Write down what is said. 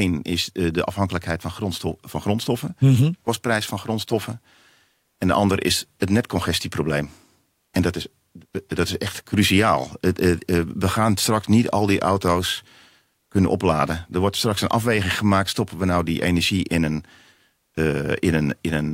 Eén is eh, de afhankelijkheid van, grondstof, van grondstoffen, mhm. kostprijs van grondstoffen. En de ander is het netcongestieprobleem. En dat is, dat is echt cruciaal. Eh, we gaan straks niet al die auto's kunnen opladen. Er wordt straks een afweging gemaakt. Stoppen we nou die energie in een, eh, in een, in een